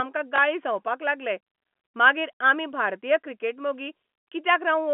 आमकां गाळी संवपाक लागले, मागीर आमी भारतीय क्रिकेट मोगी कित्याक रावूं